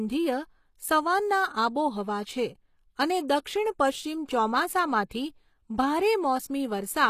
savanna આબોહવા છે અને દક્ષિણ પશ્ચિમ ચોમાસામાંથી ભારે મોસમી વરસાદ